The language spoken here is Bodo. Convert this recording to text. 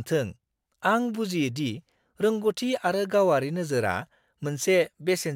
आं बुजियो दि रोंग'थि आरो गावारि नोजोरआ मोनसे बेसेनजोंसो